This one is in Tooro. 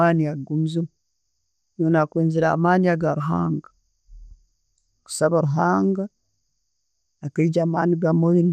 maani ago'muziimu. Nakwenziire amaani ga ruhanga, kusaba ruhanga, akaijja amaani nga mwoyo